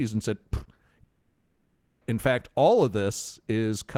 and said, In fact, all of this is